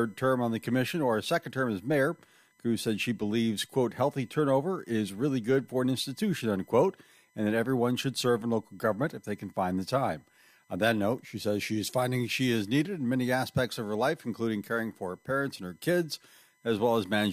term on the commission or a second term as mayor. Goose said she believes, quote, healthy turnover is really good for an institution, unquote, and that everyone should serve in local government if they can find the time. On that note, she says she is finding she is needed in many aspects of her life, including caring for her parents and her kids as well as managing